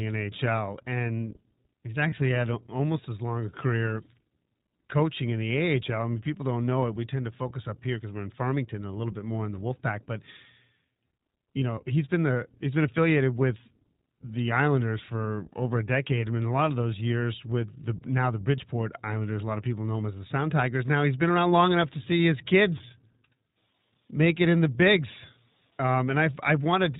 NHL, and he's actually had a, almost as long a career coaching in the AHL. I mean, people don't know it. We tend to focus up here because we're in Farmington a little bit more in the Wolfpack, but you know, he's been the he's been affiliated with the Islanders for over a decade. I mean, a lot of those years with the now the Bridgeport Islanders, a lot of people know him as the Sound Tigers. Now he's been around long enough to see his kids make it in the bigs. Um, and I've I've wanted,